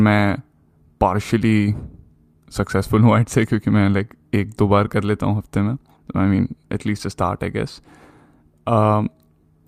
मैं partially successful हूँ आइट से क्योंकि मैं लाइक like, एक दो बार कर लेता हूँ हफ्ते में I mean at least start I guess